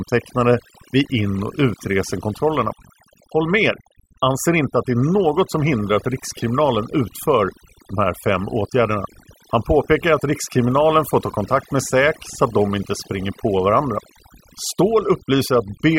antecknade vid in och utresenkontrollerna. Håll med anser inte att det är något som hindrar att Rikskriminalen utför de här fem åtgärderna. Han påpekar att Rikskriminalen får ta kontakt med SÄK så att de inte springer på varandra. Ståhl upplyser att